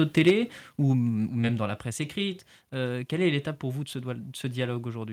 de télé ou, même dans la presse écrite euh, Quelle est l'étape pour vous de ce, dialogue aujourd'hui